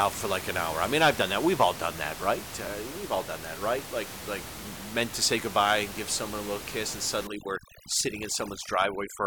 out for like an hour. I mean, I've done that. We've all done that, right? Uh, we've all done that, right? Like like meant to say goodbye and give someone a little kiss and suddenly we're sitting in someone's driveway for